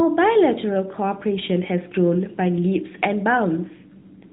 bilateral cooperation has grown by leaps and bounds